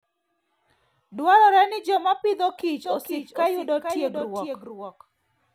Dwarore ni joma Agriculture and Food osik ka yudo tiegruok.